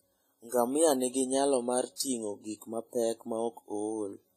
Ngamia nigi nyalo mar ting'o gik mapek maok ool.